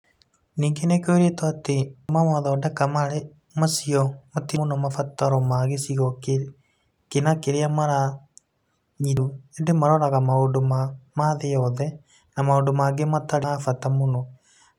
Ningĩ nĩ kwĩrĩtwo atĩ ma mathondeka macio matiroraga mũno mabataro ma gĩcigo kĩna kĩrĩa maranyita ĩndĩ maroraga maũndũ ma thĩ yothe na maũndũ mangĩ matarĩ ma bata mũno